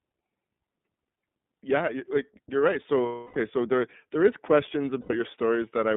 yeah, like you're right. So okay, so there there is questions about your stories that I